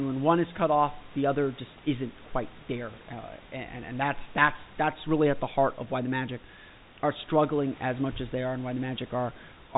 when one is cut off, the other just isn't quite there, uh, and and that's that's that's really at the heart of why the Magic are struggling as much as they are, and why the Magic are